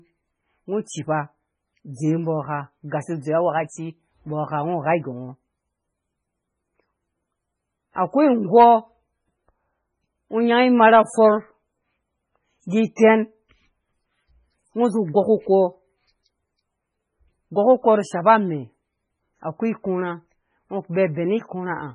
ng cipa dzowe mbɔ gha gashu azowe awkaci mbɔ gha ngɔ gha gangɔ akwai ungɔ ngɔ nyai imarha fɔr ge item ugozi gɔ ku kɔ gɔ nu kɔ nu shapa amɛ ba kwai ikurhã ngɔ bɛ bɛni ikurha he